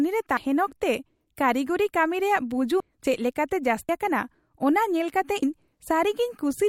ᱛᱟᱦᱮᱱ ᱚᱠᱛᱮ ᱠᱟᱨᱤᱜᱚᱨᱤ ᱠᱟᱹᱢᱤ ᱨᱮᱭᱟᱜ ᱵᱩᱡᱩᱱ ᱪᱮᱫ ᱞᱮᱠᱟᱛᱮ ᱡᱟᱹᱥᱛᱤ ᱟᱠᱟᱱᱟ ᱚᱱᱟ ᱧᱮᱞᱠᱟᱛᱮ ᱤᱧ ᱥᱟᱹᱨᱤᱜᱮᱧ ᱠᱩᱥᱤ